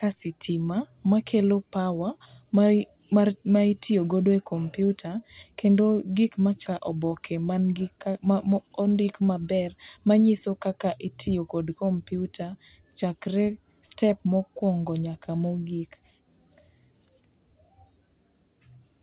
stima makelo power mai mar ma itiyo godo e computer kendo gik machalo oboke mangi ma ma mondik maber manyiso kaka itiyo kod computer chakre step mokuongo nyaka mogik.